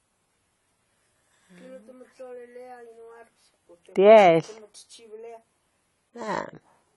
timotlalilia moaros?, ¿tlenoh ticomtlaliliah moarros? o ¿quen ticmochechevelia? Tiel,